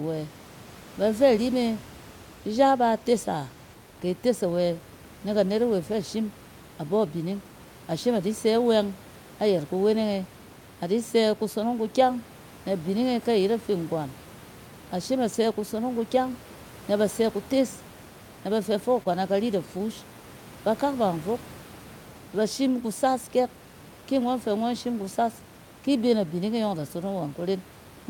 awɛ, bafɛ ari me ija ba tes a, ke i tes awo yɛ. nek anet awe fɛ a shim a bɔ abimimg a shima di sɛ awɛng ayet kuweneng a di sɛ kusonog kukyang na abining e ke yet afi nggɔn, a shim a sɛ kusong kukyang na ba sɛ kutes. na bafɛ fok konɛ kari da fus, bakak ba fok i ba shim kusas kyɛk, ke ngɔn fɛ ngɔn shim kusas, ki i bɛ na abininng e iyɔng da sot in wɔn kuren,